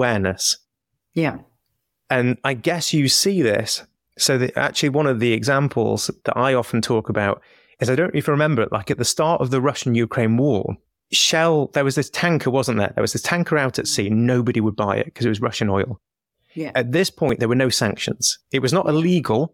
awareness. Yeah. And I guess you see this. So actually, one of the examples that I often talk about is I don't even remember it. Like at the start of the Russian-Ukraine war, Shell, there was this tanker, wasn't there? There was this tanker out at sea. Nobody would buy it because it was Russian oil. Yeah. At this point, there were no sanctions. It was not illegal